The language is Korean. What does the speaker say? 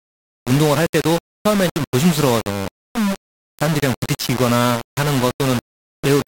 운동을 할 때도 처음엔 좀 조심스러워서 음. 사람들이랑 부딪히거나 하는 것 또는 매우